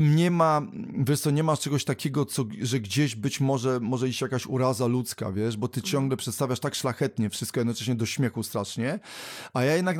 tym nie ma, wiesz co, nie ma czegoś takiego, co, że gdzieś być może może iść jakaś uraza ludzka, wiesz, bo ty mhm. ciągle przedstawiasz tak szlachetnie wszystko, jednocześnie do śmiechu strasznie, a ja jednak